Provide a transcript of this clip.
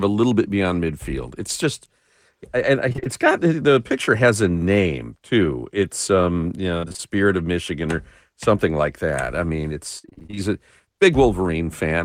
a little bit beyond midfield. It's just, and it's got the picture has a name too. It's um you know the spirit of Michigan or something like that. I mean, it's he's a big Wolverine fan,